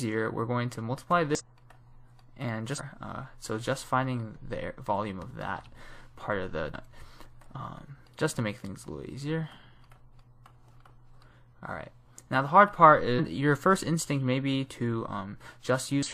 easier, we're going to multiply this and just r. Uh, so just finding the volume of that part of the donut, um, just to make things a little easier. Alright, now the hard part is your first instinct may be to um, just use